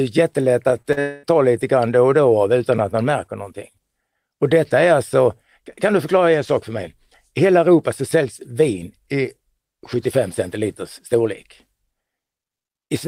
jättelätt att eh, ta lite grann då och då av utan att man märker någonting. Och detta är alltså, kan du förklara en sak för mig? I hela Europa så säljs vin i 75 centiliters storlek. I